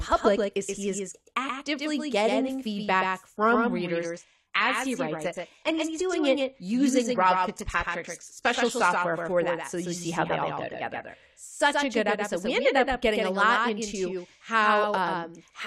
public is he is actively getting feedback from readers as he writes it. And he's doing it using Rob Fitzpatrick's special software for that. So you see how they all go together. Such a good episode. We ended up getting a lot into how um, how